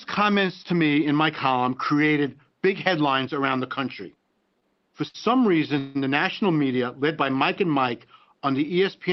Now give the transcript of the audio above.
comments to me in my column created big headlines around the country. For some reason, the national media, led by Mike and Mike on the ESPN